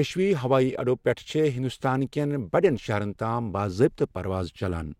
ترٛیٚشوٕے ہَوٲیی اَڈو پیٹھٕ چھےٚ ہِنٛدوستان كٮ۪ن بڑٮ۪ن شہرن تام باضٲبطہٕ پروازٕ چلان۔